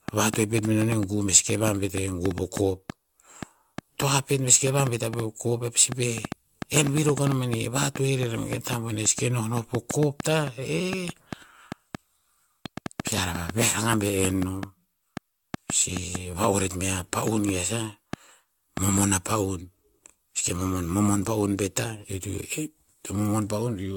Vatoe pet menon e gu be seke vabet ha e gu po kop. Toa pet be seke vabet yiah po kop, e pasi pa'eh en vir akuk anom manih. Vatoe rer ama ken tah boneh e seke nohnoh po kop tah, eh! Pasi hara va viah raka be en nom. Si va'oret me yiah pa'un ge a sah. Momon a pa'un. Seke momon- momon pa'un pet tah, eo to iu e, momon pa'un to iu